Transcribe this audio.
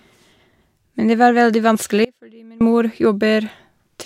Men det var veldig vanskelig, mor jobber